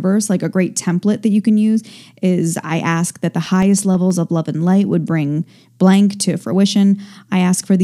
universe. Like a great template that you can use is I ask that the highest levels of love and light would bring blank to fruition. I ask for